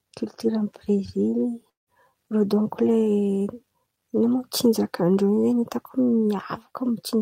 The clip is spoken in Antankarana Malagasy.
kilitioran̈y Brezily irô dônko le ino moa tsinjakandreo in̈y itako miavaka amy